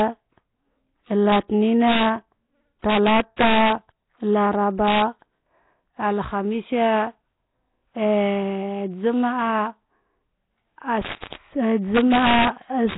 latinene, talata, laraba, alhamise, jama'ah, jama